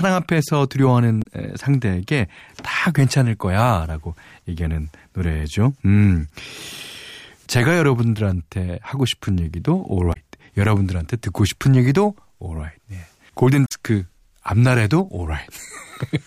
사랑 앞에서 두려워하는 상대에게 다 괜찮을 거야라고 얘기하는 노래죠. 음. 제가 여러분들한테 하고 싶은 얘기도 All Right. 여러분들한테 듣고 싶은 얘기도 All Right. 네. 골든 디스크 앞날에도 All Right.